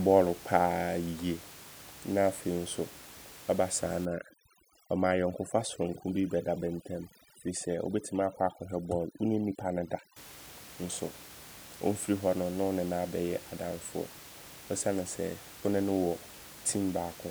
bɔɔlo paa yie. Na afei nso ɔba saa na ɔma ayɔnkofa sononko bi da bɛntam. Firi sɛ wobɛtim aakɔ akɔhwɛ bɔɔlo wonnim nnipa no da nso wɔɔfiri hɔ no ne wo no ne wone no abɛyɛ adamfoɔ. Ɔsiane sɛ, wone no wɔ team baako